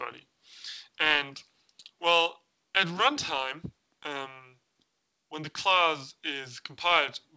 body. And, well, at runtime, um, when the class is compiled,